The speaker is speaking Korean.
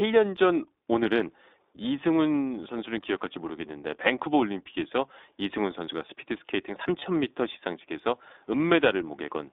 8년 전 오늘은 이승훈 선수는 기억할지 모르겠는데 밴쿠버 올림픽에서 이승훈 선수가 스피드 스케이팅 3000m 시상식에서 은메달을 목에 건